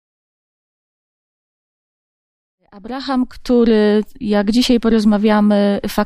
wiary, bohaterem wiary. Abraham, który, jak dzisiaj porozmawiamy,